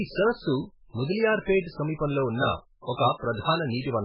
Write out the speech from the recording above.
సరస్సు ముదలియార్పేట్ సమీపంలో ఉన్న ఒక ప్రధాన నీటి వనరు.